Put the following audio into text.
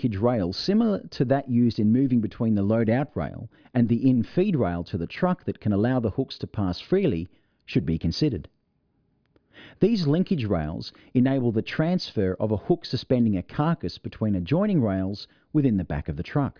rail similar to that used in moving between the load-out rail and the in-feed rail to the truck that can allow the hooks to pass freely should be considered. These linkage rails enable the transfer of a hook suspending a carcass between adjoining rails within the back of the truck.